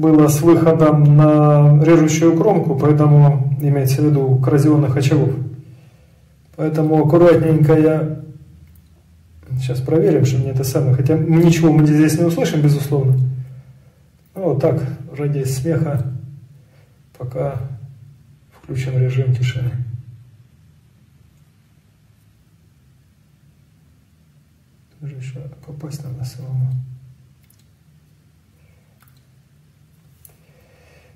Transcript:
было с выходом на режущую кромку, поэтому имеется в виду коррозионных очагов. Поэтому аккуратненько я... Сейчас проверим, что мне это самое. Хотя ничего мы здесь не услышим, безусловно. Ну, вот так, ради смеха, пока включим режим тишины. же еще попасть надо самому.